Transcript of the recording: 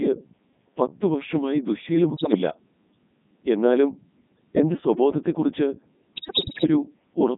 പത്ത് വർഷമായി ദുശ്ശീലമൊന്നുമില്ല, എന്നാലും എന്റെ സ്വബോധത്തെക്കുറിച്ച് എനിക്ക് ഒരു